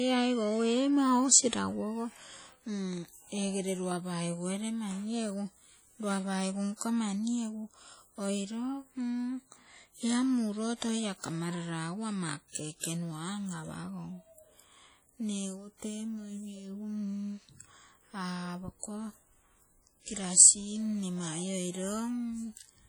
ee aigou ee mau siraguogo ege lua paisu ere mani egu lua paisu nko mani egu oiro ia muro toi ia kamarara egu ama ekekemua an-apogom, mne egu temuipigu aapokuo kirasi mne mai oiro